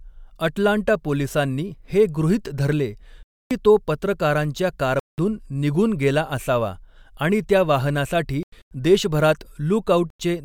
Atlanta पोलिसांनी हे गृहीत धरले तो पत्रकारांच्या कारमधून निघून गेला असावा आणि त्या वाहनासाठी देशभरात 'लूक आउट'चे